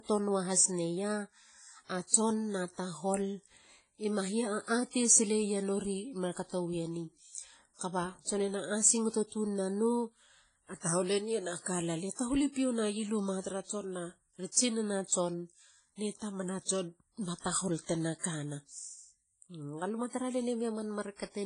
kato no has neia a tson na tahol ima hia ate sileia nori markato wieni kaba tson ena asingota tun na nou a tahol. A tahol i pieoneia tere tsinana tson na tamana tson ba tahol tena kana. Ga luma tara lenemi a man markate